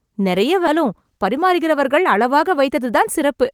நெறைய இருந்தாலும், பரிமாறுகிறவர்கள் அளவாக வைத்ததுதான் சிறப்பு.